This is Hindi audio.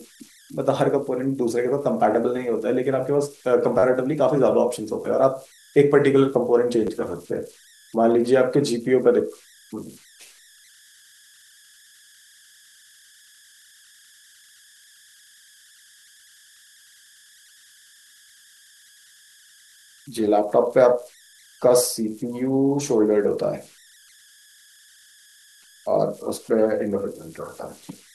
मतलब हर कंपोनेंट दूसरे के साथ कंपैटिबल नहीं होता है लेकिन आपके पास कंपैरेटिवली काफी ज्यादा ऑप्शंस होते हैं और आप एक पर्टिकुलर कंपोनेंट चेंज कर सकते हैं मान लीजिए आपके जीपीयू पे देख जी लैपटॉप पे आपका सीपीयू शोल्डर्ड होता है और उसमें इंडिपेंडेंट होता है